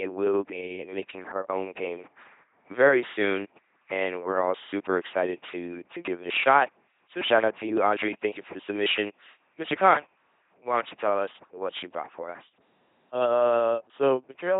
will be making her own game very soon. And we're all super excited to to give it a shot. So shout out to you, Audrey. Thank you for the submission, Mr. Khan. Why don't you tell us what she brought for us? Uh, so Betrayal